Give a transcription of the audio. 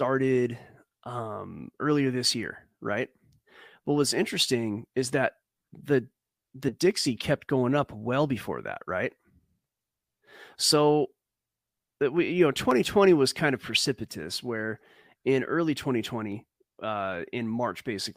started um, earlier this year, right? But what's interesting is that the the Dixie kept going up well before that, right? So that we, you know, 2020 was kind of precipitous where in early 2020 uh, in March, basically.